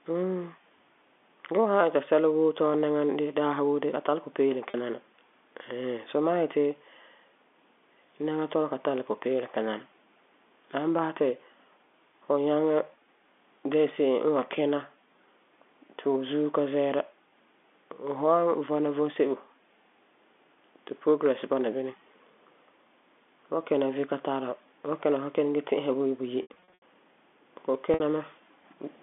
Mam, gee fu san ita sɛla tɔla nɛŋa de daarewoo de, la tari la pupeelum kina na. Ɛɛn hɛɛn. Soo mam wan yeti nɛŋa tɔlega tari la pupeelum kina na. La me basɛ ti fu nyaŋe di'a la se'em n wan kina ti fu zuo ka zɛɛra. Fu fu san vɔna vom sebo ti 'progress' bɔna bini, fu san kina vi ka tari fu. Fu ka kini gee ti'isa buyi buyi. Fu kɔ'ɔm kina mɛ